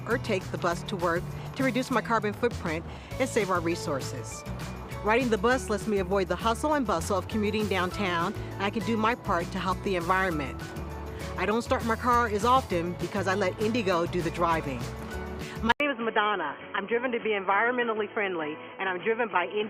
or take the bus to work to reduce my carbon footprint and save our resources. Riding the bus lets me avoid the hustle and bustle of commuting downtown, and I can do my part to help the environment. I don't start my car as often because I let IndyGo do the driving. My name is Madonna. I'm driven to be environmentally friendly, and I'm driven by IndyGo